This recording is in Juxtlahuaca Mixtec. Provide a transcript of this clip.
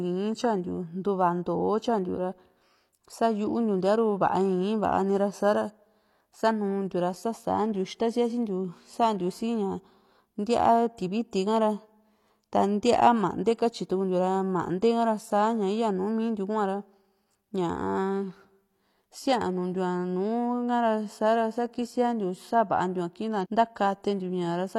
ii´n tyantiu ntuva nto´o tyantiu ra sa´a yuuntiu a ru va´a ii´n va´a ni ra sanuntiu ra sasantiu ixta siasintiu santiu si ntía tiviti ka ra ta ntía mante katyitukuntiu ra mante ha´ra sa ña yaa numintiu hua ra ñaa sianuntiua nùù hara sa´ra sa kisiantiu sa va´a ntiu savantiua kinta ntakatentiu ña ra sa